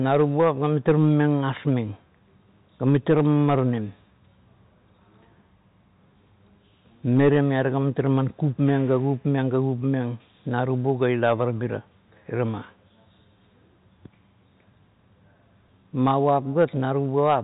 narubuap lamitara mame gagasmeng, ga metara mamaranim, mametemiara ga kupmeng ga kupmeng narubu ga ila parabira irama, mavap gat naruvap